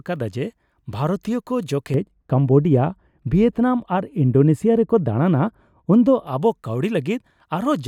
ᱟᱠᱟᱫᱟ ᱡᱮ, ᱵᱷᱟᱨᱚᱛᱤᱭᱟᱹ ᱠᱚ ᱡᱚᱠᱷᱚᱡ ᱠᱚᱢᱵᱳᱰᱤᱭᱟ, ᱵᱷᱤᱭᱮᱛᱱᱟᱢ ᱥᱮ ᱤᱱᱰᱳᱱᱮᱥᱤᱭᱟ ᱨᱮᱠᱚ ᱫᱟᱬᱟᱱᱟ ᱩᱱᱫᱚ ᱟᱵᱚ ᱠᱟᱹᱣᱰᱤ ᱞᱟᱹᱜᱤᱫ ᱟᱨ ᱦᱚᱸ